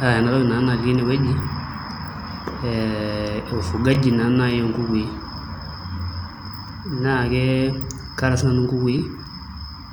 ena toki naa natii enewueji ee ufugaji naa naai oonkukui naa ke kaata sinanu nkukui